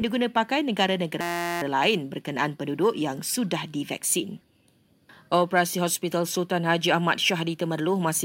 pakai negara-negara lain berkenaan penduduk yang sudah divaksin. Operasi Hospital Sultan Haji Ahmad Shah di Temerloh masih